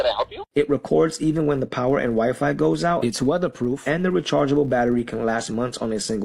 it records even when the power and Wi-Fi goes out. It's weatherproof and the rechargeable battery can last months on a single